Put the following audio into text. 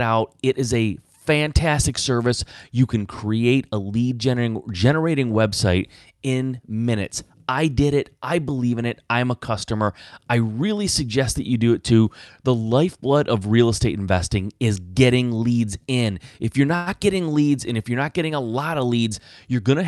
out. It is a fantastic service. You can create a lead generating website in minutes. I did it. I believe in it. I'm a customer. I really suggest that you do it too. The lifeblood of real estate investing is getting leads in. If you're not getting leads and if you're not getting a lot of leads, you're going to